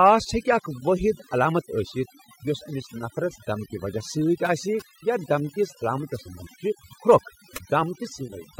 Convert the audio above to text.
ژاس ہیٚکہِ اکھ وٲحد علامت ٲسِتھ یُس أمِس نفرس دمہٕ کہ وجہہ سۭتۍ آسہِ، یا دمہٕ کِس عَلامتس منٛز چھِ کھرٛۄکھ، دم تہٕ سینس